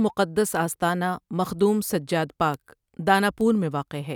مزارمقدس آستانہ مخدوم سجاد پاک، داناپور میں واقع ہے